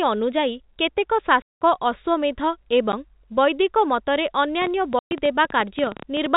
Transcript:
ଅନୁଯାୟୀ, କେତେକ ଶାସକ ଅଶ୍ୱମେଧ ଏବଂ ବୈଦିକ ମତରେ ଅନ୍ୟାନ୍ୟ ବଳିଦେବା କାର୍ଯ୍ୟ ନିର୍ବାହ